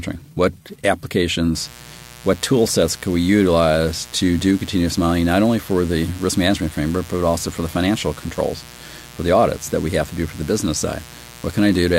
What applications, what tool sets could we utilize to do continuous monitoring, not only for the risk management framework, but also for the financial controls, for the audits that we have to do for the business side? What can I do to